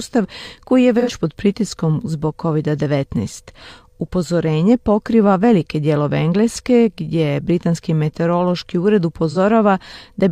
sustav koji je već pod pritiskom zbog COVID-19. Upozorenje pokriva velike dijelove Engleske gdje Britanski meteorološki ured upozorava da